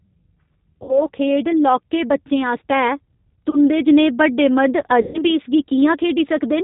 खेढ लौह्के बच्चें आस्तै ऐ। तुं'दे जनेह् बड्डे मर्द अजें बी इसगी कि'यां खेढी सकदे